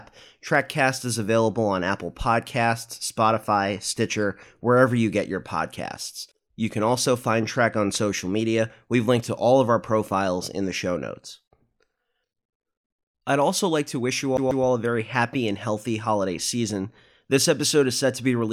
TRECcast is available on Apple Podcasts, Spotify, Stitcher, wherever you get your podcasts. You can also find TREC on social media. We've linked to all of our profiles in the show notes. I'd also like to wish you all a very happy and healthy holiday season. This episode is set to be